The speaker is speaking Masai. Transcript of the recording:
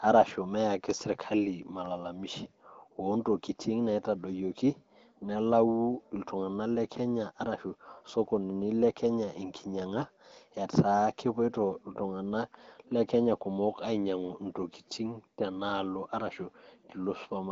arashu meyaki sirkali malalamishi ontokitin naitadoyioki nelau iltung'anak le kenya arashu isokonini le kenya enkinyiang'a etaa kipuoito iltung'anak le kenya kumok ainyiang'u iintokitin tenaalo arashu tilo supermarket